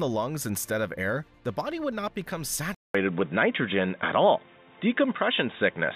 the lungs instead of air, the body would not become saturated with nitrogen at all. Decompression sickness